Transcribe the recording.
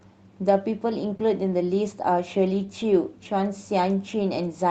the people included in the list are Shirley Chew Chua Sian Chin and Zai